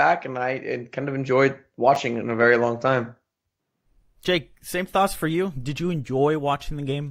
back and I and kind of enjoyed watching in a very long time. Jake, same thoughts for you. Did you enjoy watching the game?